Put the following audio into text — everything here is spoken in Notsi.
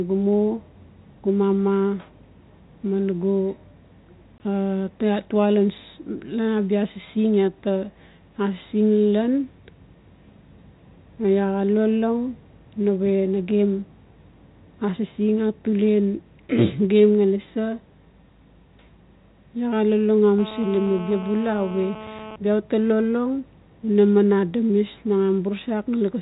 nugu mo nugu mama mo nugu lan aia asising atulen gem ngali sa iaa xa lolong musili mu bia bula awe bia uta lolong una man adamis nangam burusak ngali